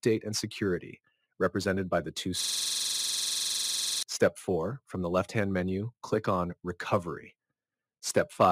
Update and Security, represented by the two Step 4, from the left-hand menu, click on Recovery. Step